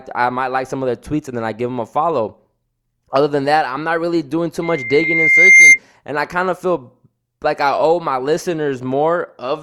I might like some of their tweets and then I give them a follow. Other than that, I'm not really doing too much digging and searching, and I kind of feel like I owe my listeners more of